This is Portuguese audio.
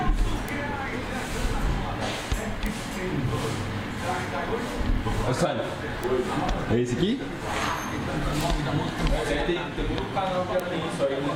Ô é esse aqui? É, tem, tem muito canal que já tem isso aí,